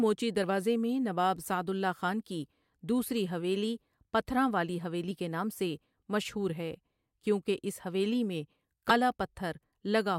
موچی دروازے میں نواب سعد اللہ خان کی دوسری حویلی ٴٴپتھراں والی حویلی ٴٴ کے نام سے مشہور ہے کیونکہ اس حویلی میں کالا پتھر لگا